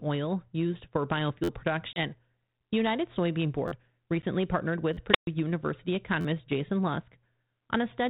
oil used for biofuel production. The United Soybean Board recently partnered with Purdue University economist Jason Lusk on a study